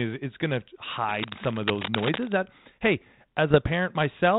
is it's going to hide some of those noises that, hey, as a parent myself,